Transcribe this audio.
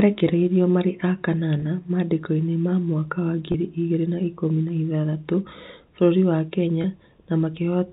mararĩkirie marĩ a kanana mandĩko-inĩ ma mwaka wa ngiri igĩrĩ na ikũmi na ithathatũ, bũrũri wa Kenya na makĩhota